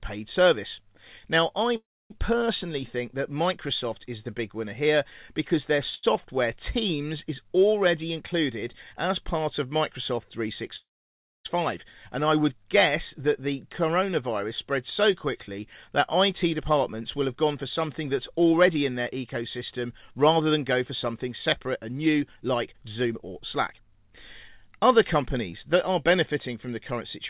paid service. Now, I personally think that Microsoft is the big winner here because their software Teams is already included as part of Microsoft 365. And I would guess that the coronavirus spread so quickly that IT departments will have gone for something that's already in their ecosystem rather than go for something separate and new like Zoom or Slack. Other companies that are benefiting from the current